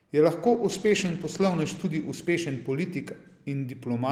Je lahko uspešen poslovnež tudi uspešen politik in diplomat?